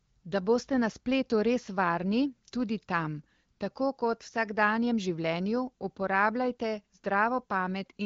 Da boste na spletu res varni, tudi tam, tako kot vsakdanjem življenju, uporabljajte zdravo pamet